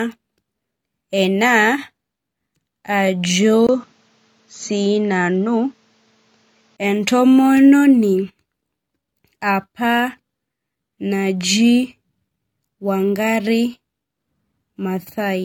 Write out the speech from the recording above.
enaa ajo sii nanu entomononi apa naji Wangari Mathai.